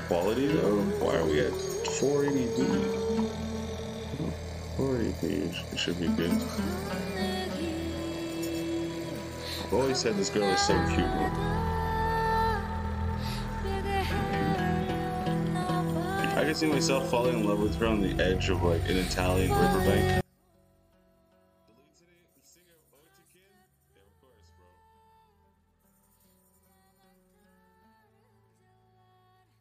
quality? Or why are we at 480p? It should be good. I've always said this girl is so cute. I can see myself falling in love with her on the edge of like an Italian riverbank. The lead singer of Otyken? Yeah, of course, bro.